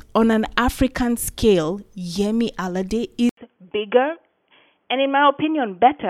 on an African scale, Yemi Alade is bigger and in my opinion better.